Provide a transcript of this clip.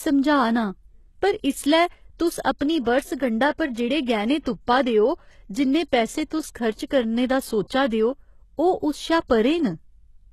समझा ना आं, पर इसलै तुस अपनी बरसगंढा पर जेह्ड़े गैह्‌ने तुप्पा दे ओ, जिन्ने पैसे तुस खर्च करने दा सोचा दे ओ, ओह् उस शा परें न ।